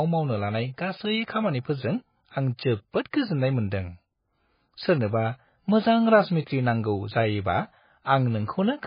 मावनो लानाय गासै खामानिफोरजों आं जोबोद गोजोन्नाय मोनदों। सोरनोबा मोजां राजमिस्थ्रि नांगौ जायोबा आं नोंखौनो